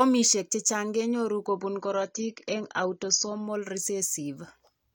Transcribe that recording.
Fomishek chechang kenyoru kobun korotik en autosomal recessive